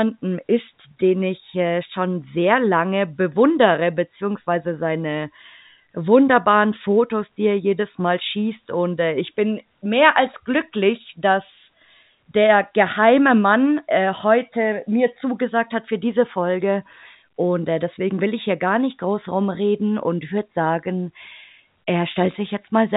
ist, den ich äh, schon sehr lange bewundere, beziehungsweise seine wunderbaren Fotos, die er jedes Mal schießt. Und äh, ich bin mehr als glücklich, dass der geheime Mann äh, heute mir zugesagt hat für diese Folge. Und äh, deswegen will ich hier gar nicht groß rumreden und würde sagen, er stellt sich jetzt mal